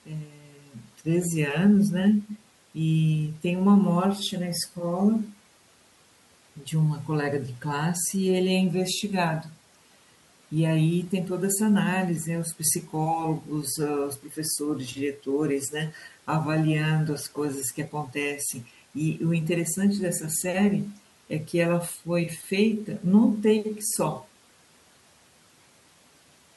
treze anos, né? E tem uma morte na escola de uma colega de classe e ele é investigado. E aí tem toda essa análise, né? Os psicólogos, ah, os professores, diretores, né? Avaliando as coisas que acontecem. E o interessante dessa série é que ela foi feita num take só,